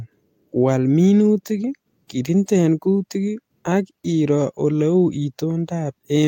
,wal minutik ,kirinde kuutik ak iroo oleu itondob